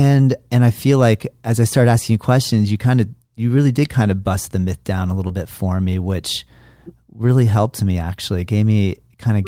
And, and I feel like as I started asking you questions, you kind of, you really did kind of bust the myth down a little bit for me, which really helped me actually. It gave me, kind of